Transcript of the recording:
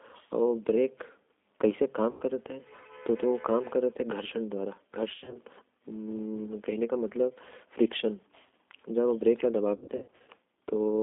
जो हे ओ घर्षण द्वारा काम करते। जब साईकिल के पहिया मा ब्रेक पड़ते तो साईकिल रुक जाएल। अंग्रेजी का फ्रिक्शन बोले